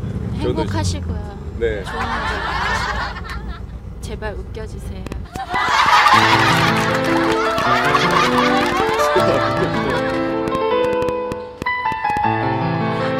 행복하시고요. 네. 좋은 여자 만나시고 제발 웃겨주세요.